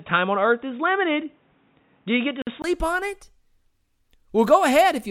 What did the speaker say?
time on earth is limited. Do you get to sleep on it? Well, go ahead if you